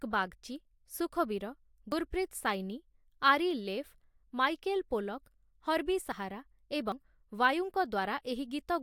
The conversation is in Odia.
Bagchi, Sukhbir, Gurpreet Saini, Ari Leff, Michael Pollack, Herbie Sahara ଏବଂ ୱାୟୁଙ୍କ ଦ୍ଵାରା ଏହି